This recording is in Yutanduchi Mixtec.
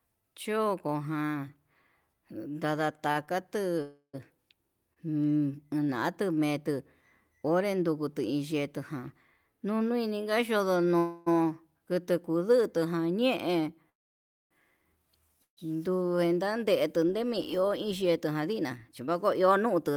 Chuku ján ndada taka tuu uun natu metu'u, onren ndukutu iin ye'e tuján nunuini ngan yo'o ndono kueti kundutu njanñe kuu kuenta nduku ndemi iho iin yeta ndina chí oko iho nuutu